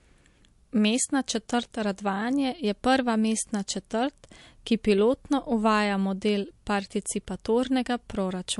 Mestna četrt Radvanje je prva mestna četrt, ki pilotno uvaja model participatornega proračuna.